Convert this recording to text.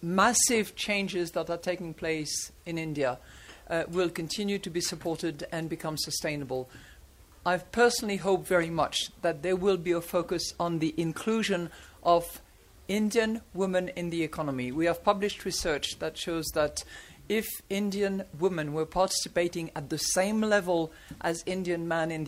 massive changes that are taking place in India will continue to be supported and become sustainable. I personally hope very much that there will be a focus on the inclusion of Indian women in the economy. We have published research that shows that if Indian women were participating at the same level as Indian men in